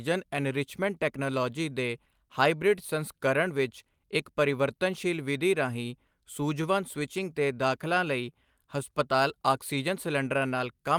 enrichment technology ਦੇ hybrid ਸੰਸਕਰਣ ਵਿੱਚ ਇੱਕ ਪਰਿਵਰਤਨਸ਼ੀਲ ਵਿਧੀ ਰਾਹੀਂ ਸੂਝਵਾਨ ਸਵਿੱਚਿੰਗ ਤੇ ਦਖ਼ਲਾਂ ਲਈ ਹਸਪਤਾਲ ਆਕਸੀਜਨ ਆਕਸੀਜਨ ਸਿਲੰਡਰਾਂ ਨਾਲ ਕੰਮ